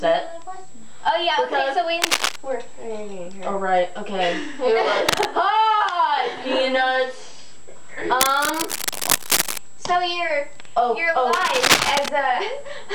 upset. Oh yeah, because okay, so we we're here. All oh, right, okay. Hi, peanuts. Um. So you're oh, you're oh. alive as a